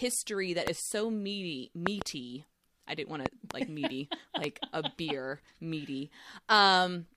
history that is so meaty, meaty. I didn't want to like meaty, like a beer meaty. Um,